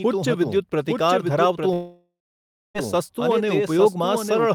જાણીતું હતું, ઉચ્ચ વિદ્યુત પ્રતિકાર ધરાવતું સસ્તું અને ઉપયોગમાં સરળ